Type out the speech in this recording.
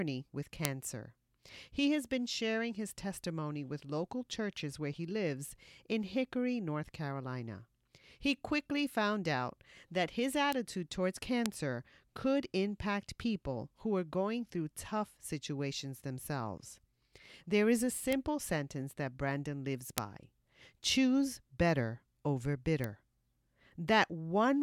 journey with cancer. He has been sharing his testimony with local churches where he lives in Hickory, North Carolina. He quickly found out that his attitude towards cancer could impact people who are going through tough situations themselves. There is a simple sentence that Brandon lives by choose better over bitter. That one